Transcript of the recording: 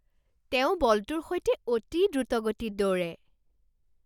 তেওঁ বলটোৰ সৈতে অতি দ্ৰুতগতিত দৌৰে!